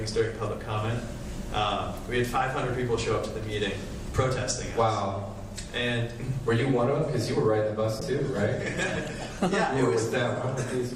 during public comment. Um, we had 500 people show up to the meeting protesting us. Wow. And were you one of them? Because you were riding the bus too, right? yeah, you was with them. i these